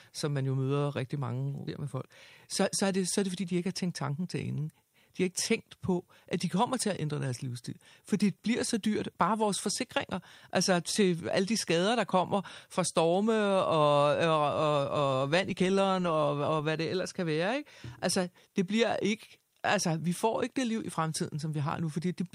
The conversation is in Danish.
som man jo møder rigtig mange med folk, så, så, er, det, så er det, fordi de ikke har tænkt tanken til enden. De har ikke tænkt på, at de kommer til at ændre deres livsstil. For det bliver så dyrt. Bare vores forsikringer, altså til alle de skader, der kommer fra storme og, og, og, og vand i kælderen og, og hvad det ellers kan være. Ikke? Altså, det bliver ikke altså, vi får ikke det liv i fremtiden, som vi har nu, fordi det